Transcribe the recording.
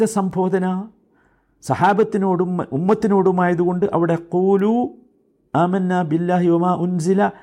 സംബോധന സഹാബത്തിനോടും ഉമ്മത്തിനോടുമായതുകൊണ്ട് അവിടെ കോലു ആമന്ന ബില്ലാഹി ഉമ ഉൻസില